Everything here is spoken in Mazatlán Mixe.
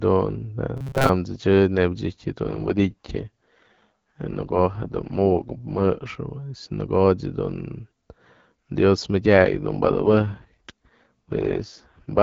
dun, tamëts ech nebya ech i''jtyë jedun wi'idityä në ko'o jedun mukëp mjëxëp pues në ko'o dun dios madyak dun padupëjk pues